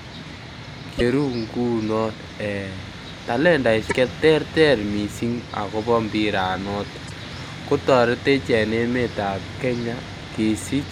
kicheru ngunon talantasiek Che terter mising agobo mpira atop ko toretech en emetab Kenya kesich